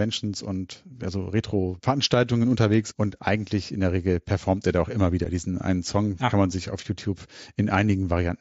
Conventions und ja, so Retro-Veranstaltungen unterwegs. Und eigentlich in der Regel performt er da auch immer wieder diesen einen Song. Ach. Kann man sich auf YouTube in einigen Varianten